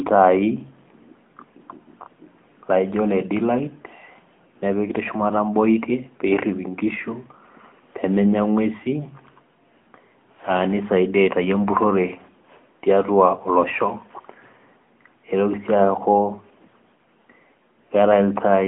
iltaai, laaijo ile D light nepiki teshumata imbooitie, pee errip inkishu peemenya ing'uesi aa nisaidiea aitayu empurrore tiatua olosho, neitoki sii aku keetai iltaai